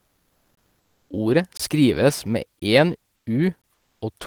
Ordet skrives med én "u" og